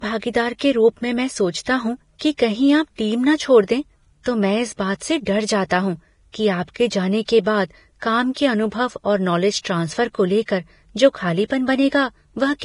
भागीदार के रूप में मैं सोचता हूँ कि कहीं आप टीम न छोड़ दें, तो मैं इस बात से डर जाता हूँ कि आपके जाने के बाद काम के अनुभव और नॉलेज ट्रांसफर को लेकर जो खालीपन बनेगा वह